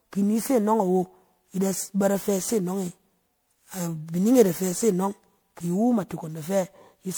ki ni se anɔng awo, i da- ba da fɛ i se nɔng e. Abining e da fɛ i se nɔng, kɛ iwu matek e da fɛ i